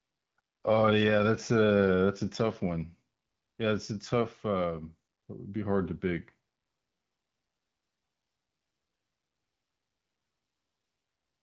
Oh yeah, that's a that's a tough one. Yeah, it's a tough. Um, it would be hard to pick.